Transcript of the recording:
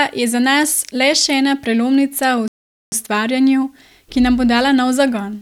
je za nas le še ena prelomnica v ustvarjanju, ki nam bo dala nov zagon.